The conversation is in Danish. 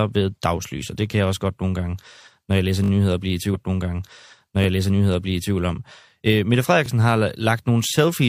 ved dagslys, og det kan jeg også godt nogle gange, når jeg læser nyheder, blive i tvivl om. Øh, Mette Frederiksen har lagt nogle selfies